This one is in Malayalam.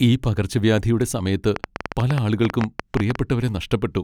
ഈ പകർച്ചവ്യാധിയുടെ സമയത്ത് പല ആളുകൾക്കും പ്രിയപ്പെട്ടവരെ നഷ്ടപ്പെട്ടു.